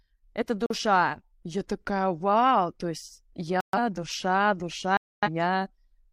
— это душа? Я такая, вау, то есть я, душа, душа я.